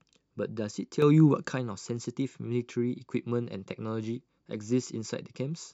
but does IT tell you what kind of sensitive military equipment and technology exist inside the camps